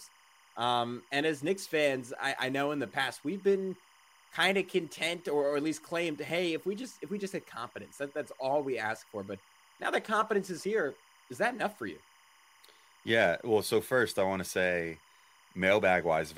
Um, and as Knicks fans, I, I know in the past we've been kind of content or, or, at least claimed, hey, if we just if we just had competence, that, that's all we ask for. But now that competence is here, is that enough for you? Yeah. Well, so first I want to say mailbag wise, if